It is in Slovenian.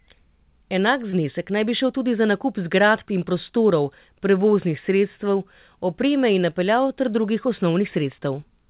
Enak znesek naj bi šel tudi za nakup zgradb in prostorov, prevoznih sredstev, opreme in napeljav ter drugih osnovnih sredstev.